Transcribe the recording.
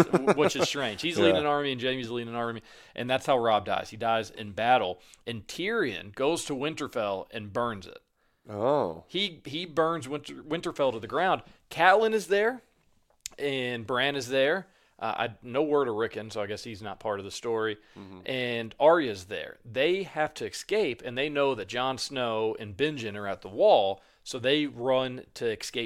which is strange. He's yeah. leading an army and Jamie's leading an army, and that's how Rob dies. He dies in battle, and Tyrion goes to Winterfell and burns it. Oh, he he burns Winter, Winterfell to the ground. Catelyn is there, and Bran is there, uh, I no word of Rickon, so I guess he's not part of the story. Mm-hmm. And Arya's there. They have to escape, and they know that Jon Snow and Benjen are at the wall, so they run to escape